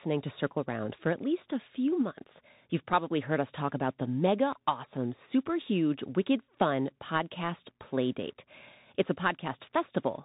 listening to Circle Round for at least a few months, you've probably heard us talk about the mega awesome, super huge, wicked fun podcast Playdate. It's a podcast festival